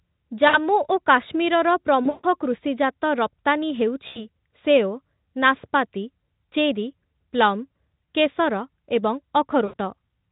ଜାମ୍ମୁ ଓ କାଶ୍ମୀରର ପ୍ରମୁଖ କୃଷିଜାତ ରପ୍ତାନୀ ହେଉଛି ସେଓ, ନାଶପାତି, ଚେରୀ, ପ୍ଳମ୍‌, କେଶର ଏବଂ ଅଖରୋଟ ।